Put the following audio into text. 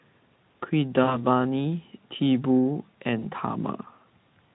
Keeravani Tipu and Tharman